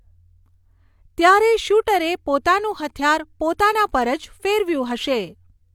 ત્યારે શૂટરે પોતાનું હથિયાર પોતાના પર જ ફેરવ્યું હશે.